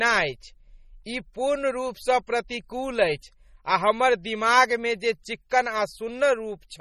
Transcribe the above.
अछि। ई पूर्ण रूपसँ प्रतिकूल अछि आ हमर दिमागमे जे चिक्कन आ सुन्नर रूप